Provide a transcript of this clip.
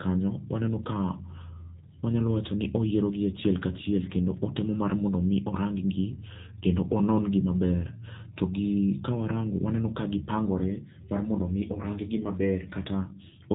kanyo, waneno ka wa nyalo wacho ni oyiero gi achiel ka achiel kendo otemo mar mondo mi orang gi, kendo onon gi ma ber. To gi ka wa rango waneno ka gi pangre mar mondo mi orang gi ma ber kata